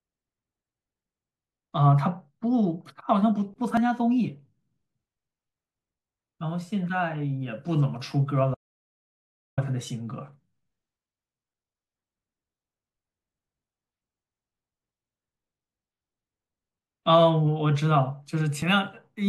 啊、他不，他好像不不参加综艺，然后现在也不怎么出歌了过他的新歌啊、我我知道，就是前两，